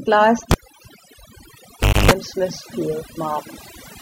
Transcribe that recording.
zu dem Smithfield-Markt.